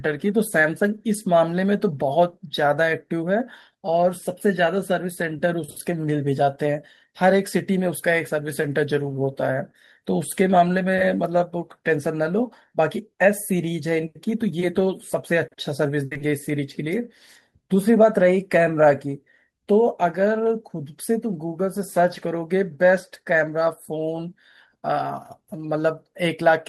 की तो सैमसंग इस मामले में तो बहुत ज़्यादा एक्टिव है और सबसे ज़्यादा सर्विस सेंटर उसके मिल भी जाते हैं हर एक सिटी में उसका एक सर्विस सेंटर जरूर होता है तो उसके मामले में मतलब टेंशन ना लो बाकी एस सीरीज है इनकी तो ये तो सबसे अच्छा सर्विस देंगे इस सीरीज के लिए दूसरी बात रही कैमरा की तो अगर खुद से तुम गूगल से सर्च करोगे बेस्ट कैमरा फोन आ, मतलब एक लाख